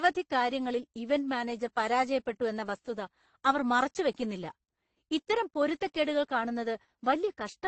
നിരവധി കാര്യങ്ങളിൽ event manager പരാജയപ്പെട്ടു എന്ന വസ്തുത അവര്‍ മറച്ചു വയ്ക്കുന്നില്ല. ഇത്തരം പൊരുത്തക്കേടുകൾ കാണുന്നത് വല്യ കഷ്ടമാണ്.